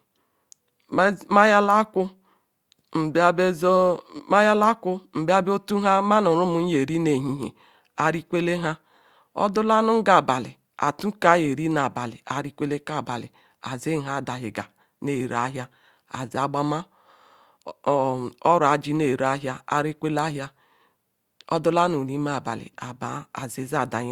mayala akou mbia botu nha manu rumum nye ri na shieshie arikwele nha dala nunge abali kuke ayerinu abah ari kwele ke abali azenha adayiga ziza ayara aze agbama oro ajinere ahia arekwele ahia odala m rime abali abara zezar dayi